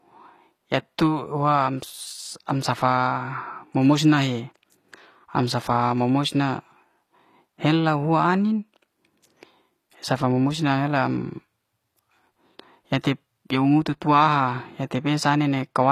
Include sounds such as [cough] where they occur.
[hesitation] am safa mu- mus nae, am safa mu- musna hela huan anin safa mu'musna he'lam ya tip mumu tu waha, [unintelligible] ko